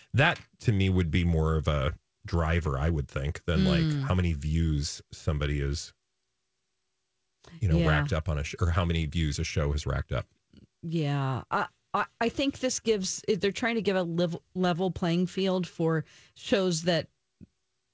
That to me would be more of a driver, I would think, than like hmm. how many views somebody is, you know, Yeah. racked up on a sh- or how many views a show has racked up. Yeah, I, I, think this gives, they're trying to give a level playing field for shows that,